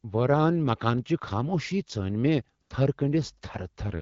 ویران مكانچہِ خاموشی ژٲنۍ مے٘ تھٔر کنڈِس تھٕرٕ تھرٕ